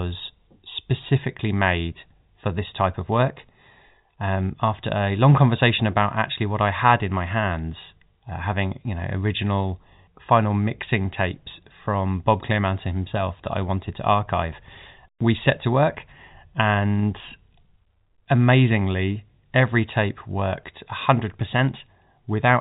was specifically made for this type of work. Um, after a long conversation about actually what I had in my hands, uh, having you know original final mixing tapes from Bob Clearmountain himself that I wanted to archive, we set to work, and amazingly, Every tape worked 100% without